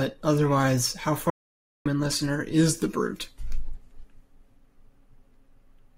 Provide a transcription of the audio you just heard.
But, otherwise, how far human listener is the brute!